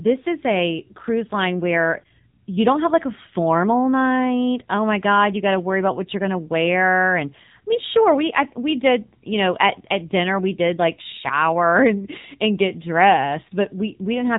this is a cruise line where you don't have like a formal night. Oh my God, you got to worry about what you're gonna wear. And I mean, sure, we I, we did, you know, at at dinner we did like shower and and get dressed, but we we didn't have